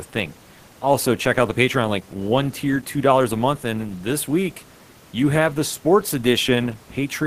a thing. Also, check out the Patreon link one tier, $2 a month. And this week, you have the sports edition Patreon